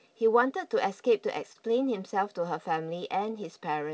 he wanted to escape to explain himself to her family and his parents